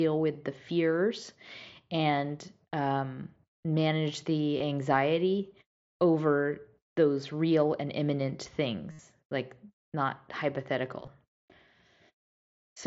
deal with the fears and um, manage the anxiety over those real and imminent things like not hypothetical.